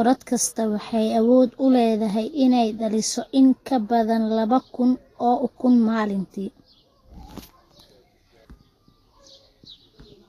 kasta waxay awood u leedahay inay dhaliso in ka badan laba kun oo ukun maalintii.